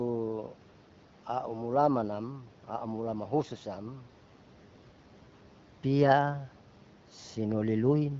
Kalu aumulamanam au mulaman hosusam pia sinolilui